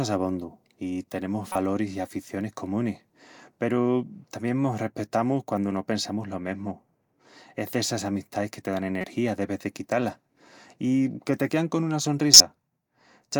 abondu i tenemus valoris i aficionis comunis, peru tamién mos respetamus quandu no pensamus lo mesmu. Es d'essas amistais que te dan energia de ves de quitá-la. I que te quean con una sonrisa.